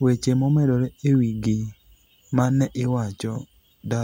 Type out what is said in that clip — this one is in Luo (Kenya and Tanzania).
weche momedore e wi gi mane iwacho, daro